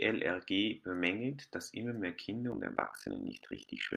DLRG bemängelt, dass immer mehr Kinder und Erwachsene nicht richtig